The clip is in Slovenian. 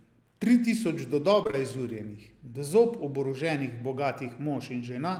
Tri tisoč dodobra izurjenih, do zob oboroženih bogatih mož in žena,